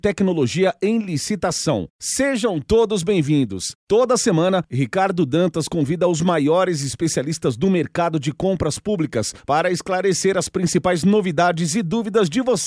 Tecnologia em Licitação. Sejam todos bem-vindos. Toda semana, Ricardo Dantas convida os maiores especialistas do mercado de compras públicas para esclarecer as principais novidades e dúvidas de